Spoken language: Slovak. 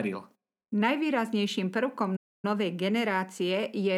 Najvýraznejším prvkom novej generácie je